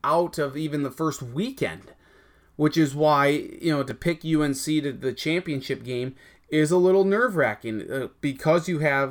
out of even the first weekend, which is why you know to pick UNC to the championship game is a little nerve wracking uh, because you have